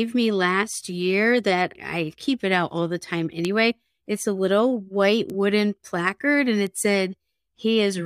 me last year that I keep it out all the time anyway, it's a little white wooden placard and it said, He is